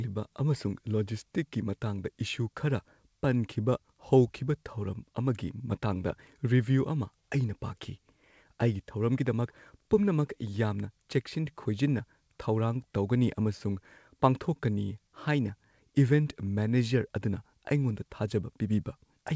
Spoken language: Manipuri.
ꯑꯃꯁꯨꯡ ꯂꯣꯖꯤꯁꯇꯤꯛꯀꯤ ꯃꯇꯥꯡꯗ ꯏꯁꯨ ꯈꯔ ꯄꯟꯈꯤꯕ ꯍꯧꯈꯤꯕ ꯊꯧꯔꯝ ꯑꯃꯒꯤ ꯃꯇꯥꯡꯗ ꯔꯤꯚ꯭ꯌꯨ ꯑꯃ ꯑꯩꯅ ꯄꯥꯈꯤ꯫ ꯑꯩꯒꯤ ꯊꯧꯔꯝꯒꯤꯗꯃꯛ ꯄꯨꯝꯅꯃꯛ ꯌꯥꯝꯅ ꯆꯦꯛꯁꯤꯟ-ꯈꯣꯏꯖꯤꯟꯅ ꯊꯧꯔꯥꯡ ꯇꯧꯒꯅꯤ ꯑꯃꯁꯨꯡ ꯄꯥꯡꯊꯣꯛꯀꯅꯤ ꯍꯥꯏꯅ ꯏꯚꯦꯟꯠ ꯃꯦꯅꯦꯖꯔ ꯑꯗꯨꯅ ꯑꯩꯉꯣꯟꯗ ꯊꯥꯖꯕ ꯄꯤꯕꯤꯕ ꯑꯩ